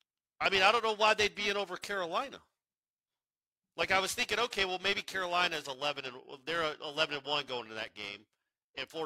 I mean, I don't know why they'd be in over Carolina. Like I was thinking, okay, well maybe Carolina is eleven and well, they're eleven and one going into that game, and Florida